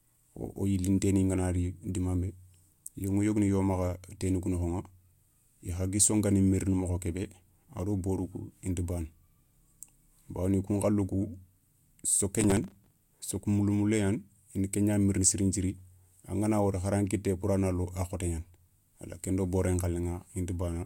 Wo yilin téénin gana ri dimanbé, yéliηu yogoni yo makha tééni kou nokhoηa, i kha gui sonkani kou mirini mokho kébé ado borou kou inta bana, bawoni koun khalou kou soké gnani, sokké moulé moulé gnaani ini kégna mirini sirinthirinthiri anga na wori hara nkité ké pourana lo a khoté gnani kendo borén nkhalé inta bana.